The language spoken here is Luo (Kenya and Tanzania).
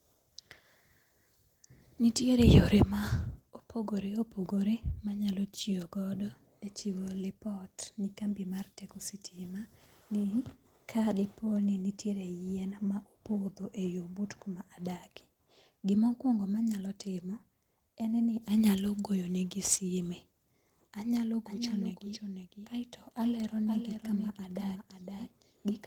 Nitiere yore ma opogore opogore manyalo tiyogodo e timo lipot ne kambi mar teko sitima ni ka diponi nitiere yien ma opotho e yo but kuma adakie. Gima okuongo manyalo timo en ni anyalo goyonegi sime. Anyalo gochonegi kaeto aleronegi kama adakie gi